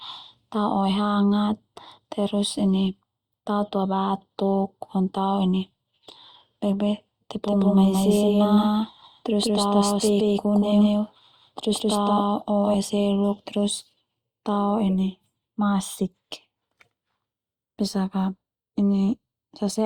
tao oe hangat terus ini tao tuabatuk ma tao bek bai tepung maizena terus tao speku neu tao oe seluk terus tao masik besak ka sasedok